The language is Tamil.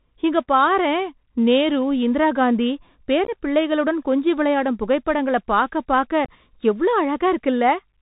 இங்க பாரேன்... நேரு, இந்திரா காந்தி பேரப்பிள்ளைகளுடன் கொஞ்சி விளையாடும் புகைப்படங்கள பாக்க பாக்க எவ்ளோ அழகா இருக்குல்ல.